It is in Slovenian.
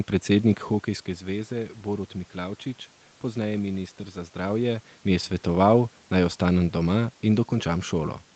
predsednik hokejske zveze Borut Miklavčič, pozneje minister za zdravje, mi je svetoval, naj ostanem doma in dokončam šolo.